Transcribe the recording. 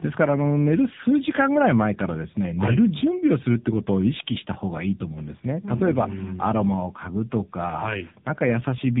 ですからあの寝る数時間ぐらい前からですね寝る準備をするってことを意識した方がいいと思うんですね例えばアロマを嗅ぐとか、はい、なんか優しい